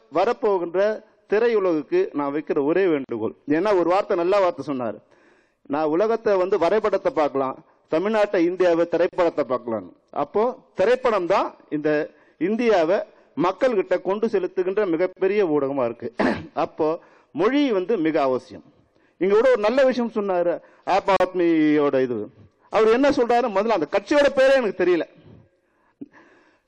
வரப்போகின்ற திரையுலகுக்கு நான் வைக்கிற ஒரே வேண்டுகோள் ஏன்னா ஒரு வார்த்தை நல்ல வார்த்தை சொன்னார் நான் உலகத்தை வந்து வரைபடத்தை பார்க்கலாம் தமிழ்நாட்டை இந்தியாவை திரைப்படத்தை பார்க்கலாம் அப்போ திரைப்படம் தான் இந்த இந்தியாவை மக்கள்கிட்ட கொண்டு செலுத்துகின்ற மிகப்பெரிய ஊடகமா இருக்கு அப்போ மொழி வந்து மிக அவசியம் இங்க கூட ஒரு நல்ல விஷயம் சொன்னாரு ஆப் ஆத்மியோட இது அவர் என்ன சொல்றாரு முதல்ல அந்த கட்சியோட பேரே எனக்கு தெரியல